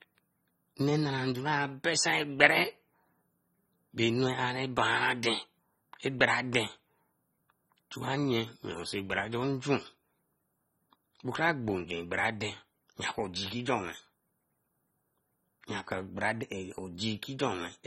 Nne nara nju ra besan bere bae anu are banra-aden, ebere-aden toa nyen si gwan to juen. Bo kra gbo nju gbora aden, nanku ogegee jon wen yanku ogee ki don wen,